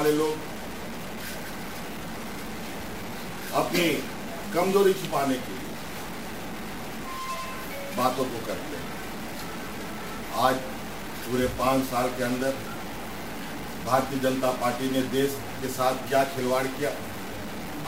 वाले लोग अपनी कमजोरी छुपाने के लिए बातों को करते हैं आज पूरे पांच साल के अंदर भारतीय जनता पार्टी ने देश के साथ क्या खिलवाड़ किया